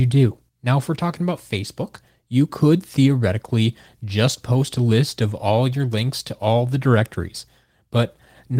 you do? Now, if we're talking about Facebook, you could theoretically just post a list of all your links to all the directories. But